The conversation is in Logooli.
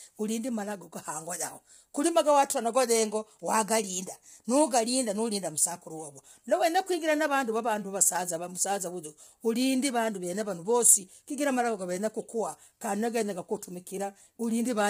ulindelilagoo khoo girind